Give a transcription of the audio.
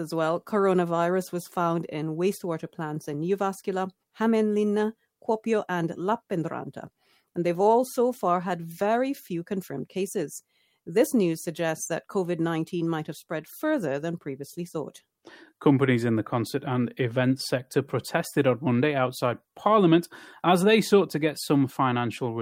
as well, coronavirus was found in wastewater plants in Jyväskylä, Hämeenlinna, Kuopio, and Lappeenranta. And they've all so far had very few confirmed cases. This news suggests that COVID 19 might have spread further than previously thought. Companies in the concert and event sector protested on Monday outside Parliament as they sought to get some financial